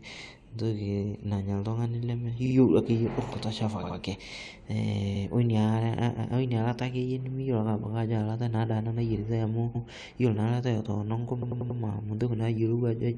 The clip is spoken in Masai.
enya oltungani lemeyiolo, ore naa eyiere naado enkima miyiolo ajo